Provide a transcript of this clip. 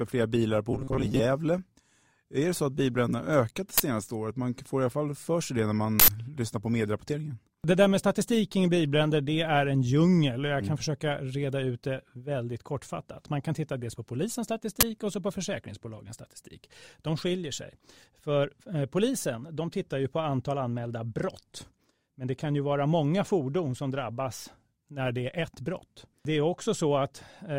flera bilar på olika håll i Gävle. Är det så att bilbränderna ökat det senaste året? Man får i alla fall för sig det när man lyssnar på medierapporteringen. Det där med statistik kring bilbränder, det är en djungel och jag kan mm. försöka reda ut det väldigt kortfattat. Man kan titta dels på polisens statistik och så på försäkringsbolagens statistik. De skiljer sig. För eh, polisen, de tittar ju på antal anmälda brott. Men det kan ju vara många fordon som drabbas när det är ett brott. Det är också så att eh,